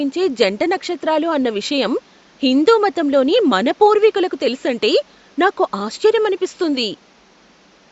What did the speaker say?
చూపించే జంట నక్షత్రాలు అన్న విషయం హిందూ మతంలోని మన పూర్వీకులకు తెలుసంటే నాకు ఆశ్చర్యమనిపిస్తుంది.